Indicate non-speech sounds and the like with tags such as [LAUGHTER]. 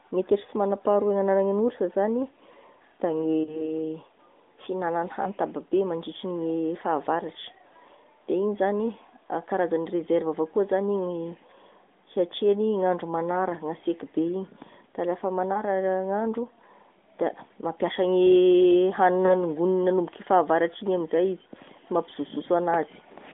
ny toetra sy magna-paharoa agnanan'ny orsa zagny da ny [HESITATION] fihignanany hany tababe mandritry ny fahavaratra, de igny zagny a karazany reserve avao koa zagny igny satria ny gn'andro manara gn'hasiaka be igny, da rehefa magnara gn'andro da mampiasa igny hanina nangonina nanomboky fahavaratra igny amin'izay izy, mampijojoso anazy.